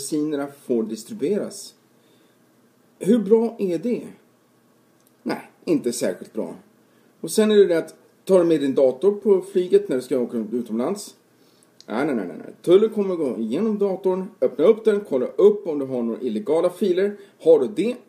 medicinerna får distribueras. Hur bra är det? Nej, inte särskilt bra. Och sen är det det att, tar du med din dator på flyget när du ska åka utomlands? Nej, nej, nej, nej. Tullen kommer gå igenom datorn, öppna upp den, kolla upp om du har några illegala filer. Har du det